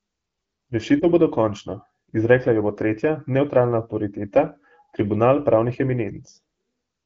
Rešitev bo dokončna, izrekla jo bo tretja, nevtralna avtoriteta, tribunal pravnih eminenc.